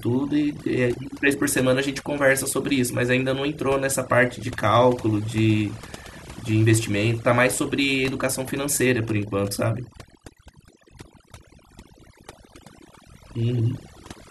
tudo, e, e aí, três por semana a gente conversa sobre isso, mas ainda não entrou nessa parte de cálculo, de, de investimento, tá mais sobre educação financeira por enquanto, sabe? Uhum.